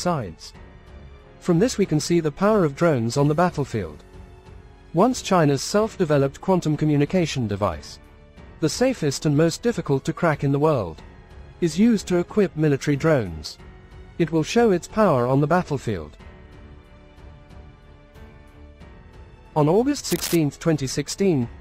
sides. From this we can see the power of drones on the battlefield. Once China's self-developed quantum communication device, the safest and most difficult to crack in the world is used to equip military drones. It will show its power on the battlefield. On August 16, 2016,